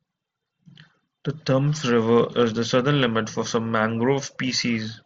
The Tumbes River is the southern limit for some mangrove species.